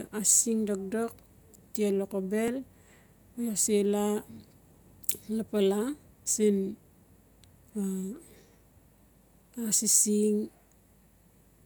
asising dokdok tia lokobel iaa sekaa lapala sin asising